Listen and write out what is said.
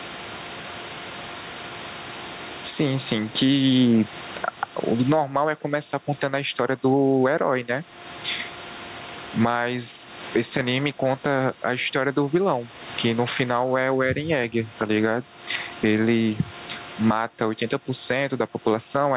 Sim, sim, que o normal é começar contando a história do herói, né? Mas esse anime conta a história do vilão, que no final é o Eren Yeager, tá ligado? Ele mata 80% da população,